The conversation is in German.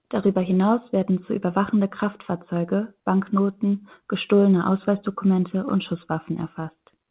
Darüber hinaus werden zu überwachende Kraftfahrzeuge, Banknoten, gestohlene Ausweisdokumente und Schusswaffen erfasst.